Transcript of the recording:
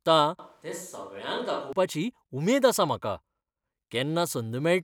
तें सगळ्यांक दाखोवपाची उमेद आसा म्हाका. केन्ना संद मेळटा